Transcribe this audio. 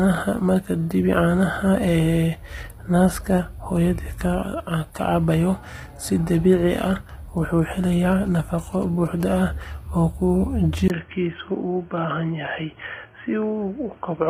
dibi caanaha naaska hooyadii ka cabbo si dabiici ah, wuxuu helayaa nafaqo buuxda oo uu jirkiisu u baahan yahay si uu u kobco